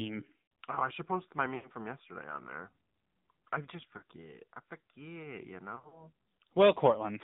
Oh, I should post my meme from yesterday on there. I just forget. I forget, you know. Well, Courtland,